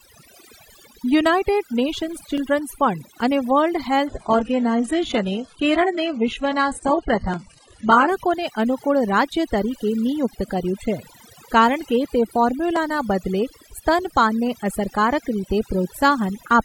United Nations Children's Fund અને World Health ઓર્ગેનાઈઝેશને કેરળને વિશ્વના સૌપ્રથમ "બાળકોને અનુકૂળ રાજ્ય" તરીકે નિયુક્ત કર્યું છે, કારણ કે તે ફોર્મ્યુલાના બદલે સ્તનપાનને અસરકારક રીતે પ્રોત્સાહન